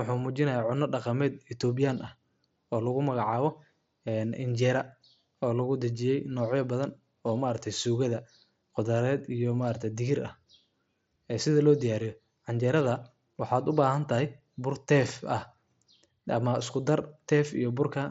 wuxuu mujinayaa cuno daqameed itobian ah oo lagu magacawo cajera oo lagudajiye nocya badan oo ma aragtesugaada qudhaar ee si lodiyariyo canjeradha, waxaa u bahantahay iskudarka tef iyo